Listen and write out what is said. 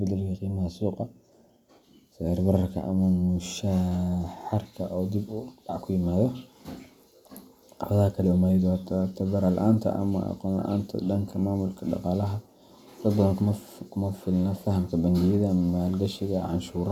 isbeddelka qiimaha suuqa, sicir bararka, ama mushaharka oo dib u dhac ku yimaado. Caqabadda kale ee maaliyadeed waa tababar la’aanta ama aqoon la’aanta dhanka maamulka dhaqaalaha dad badan kuma filna fahamka bangiyada, maalgashiga, canshuuraha,